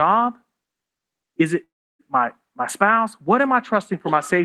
job? Is it, my, my spouse? What am I trusting for my safety